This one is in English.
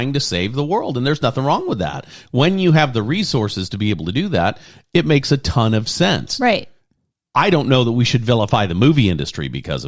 to save the world and there's nothing wrong with that. When you have the resources to be able to do that, it makes a ton of sense. Right. I don't know that we should vilify the movie industry because